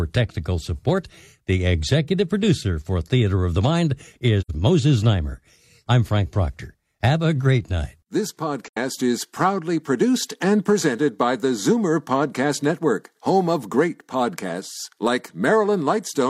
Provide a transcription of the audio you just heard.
technical support. The executive producer for Theater of the Mind is Moses Znaimer. I'm Frank Proctor. Have a great night. This podcast is proudly produced and presented by the Zoomer Podcast Network, home of great podcasts like Marilyn Lightstone